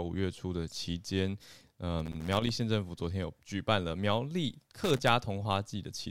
五月初的期间。嗯，苗栗县政府昨天有举办了苗栗客家桐花季的启